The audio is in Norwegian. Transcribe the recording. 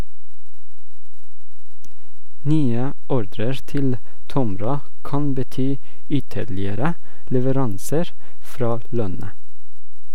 Nye ordrer til Tomra kan bety ytterligere leveranser fra Lønne.